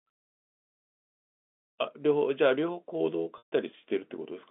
あ、両方、じゃあ両方コードをたりしてるってことです